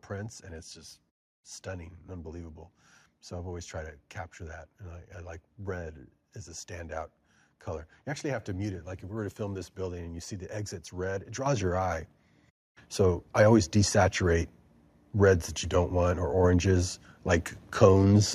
prints and it's just stunning, unbelievable. So I've always tried to capture that, and I, I like red as a standout color. You actually have to mute it. Like if we were to film this building and you see the exits red, it draws your eye. So I always desaturate reds that you don't want or oranges, like cones